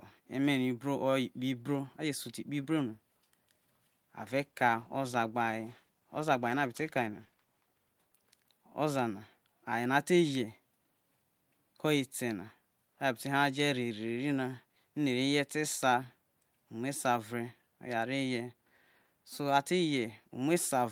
emera ibro or ikpe ibro, su te ikpe ibro no a re kia oza gbe aye, oyena abe te kana oza ayena teye kohe ete na aye be te hai jo reho ereri na ino ire ye te esa umuo vre oye are ye so a te ye umo esa